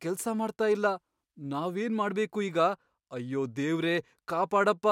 ಕೆಲ್ಸ ಮಾಡ್ತಾ ಇಲ್ಲ. ನಾವೇನ್ ಮಾಡ್ಬೇಕು ಈಗ? ಅಯ್ಯೋ ದೇವ್ರೇ! ಕಾಪಾಡಪ್ಪಾ!